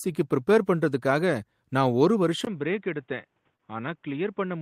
க்கு பிரிப்பேர் பண்றதுக்காக நான் ஒரு வருஷம் பிரேக் எடுத்தேன், ஆனா கிளியர் பண்ண முடியல.